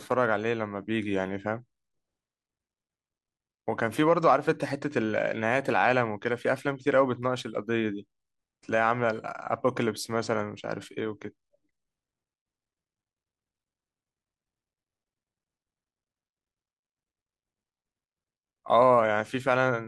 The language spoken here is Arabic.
بتفرج عليه لما بيجي يعني فاهم وكان في برضه عارف أنت حتة ال- نهاية العالم وكده في أفلام كتير أوي بتناقش القضية دي تلاقي عاملة الأبوكاليبس مثلا مش عارف إيه وكده اه يعني في فعلا